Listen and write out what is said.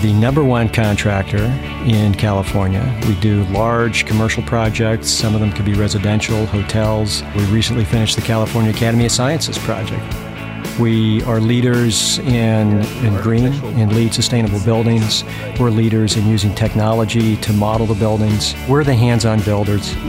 the number one contractor in California. We do large commercial projects. Some of them could be residential, hotels. We recently finished the California Academy of Sciences project. We are leaders in, in green, in LEED sustainable buildings. We're leaders in using technology to model the buildings. We're the hands-on builders.